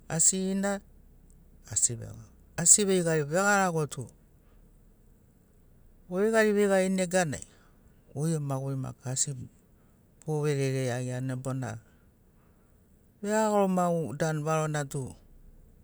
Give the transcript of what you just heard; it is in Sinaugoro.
asigina asi vegarago asi veigari veigari vegarago tu oveigari vegarini neganai goi gemu maguri maki asi boverere iagiani bona vegarago magu danu varona tu